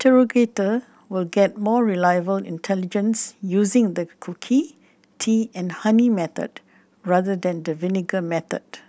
interrogator will get more reliable intelligence using the cookie tea and honey method rather than the vinegar method